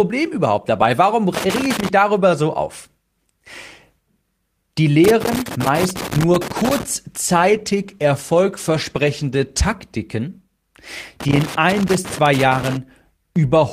Problem überhaupt dabei? Warum rege ich mich darüber so auf? Die lehren meist nur kurzzeitig erfolgversprechende Taktiken, die in ein bis zwei Jahren überholt